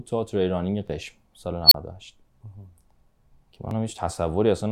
تا تریل رانینگ قشم سال 98 که منم هیچ تصوری اصلا